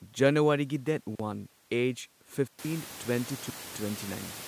ꯖꯅꯨꯋꯥꯔꯤꯒꯤ date one as fifteen twenty two twenty nine